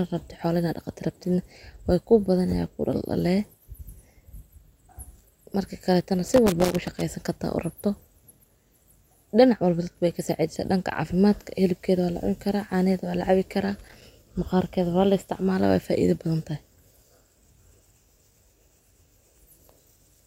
rabti xoolana dhakhati rabtin way ku badan ayuu ku dhallaan lee. Markii ka hor intana si walbo ugu shaqaysta kataa u rabto. Dhanna walba dad bay kasoo cajisa dhanka cafimaadka. Helib keeda waa la ciyan karaa, caanee waa la cabi karaa. Ma qaarka waa la isticmaalaa way faa'iido badan tahay.